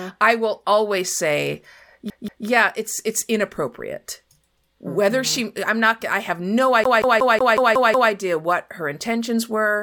I will always say, "Yeah, it's it's inappropriate." mm Whether mm-hmm. she, I'm not, I have no idea what her intentions were,